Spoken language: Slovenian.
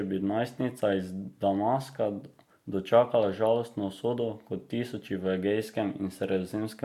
bi najstnica iz Damaska dočakala žalostno usodo kot tisoči v Egejskem in Sredozemskem